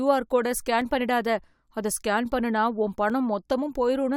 QR கோடை scan பண்ணிடாத. அத ஸ்கேன் பண்ணுனா உன் பணம் மொத்தமும் போயிரும்னு